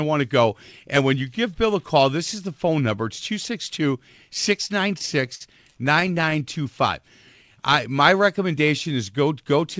to want to go. And when you give Bill a call, this is the phone number. It's 262 696 9925. I my recommendation is go go to